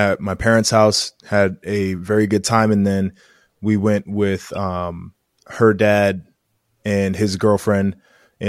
at my parents' house, had a very good time, and then we went with um, her dad and his girlfriend